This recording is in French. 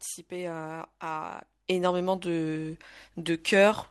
participé à, à énormément de, de chœurs,